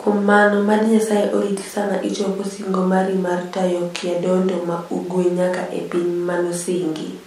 Kuom mano, mad Nyasaye oriti sama ichopo singo mari mar tayo Kyadondo ma Ugwe nyaka e Piny Manosingi.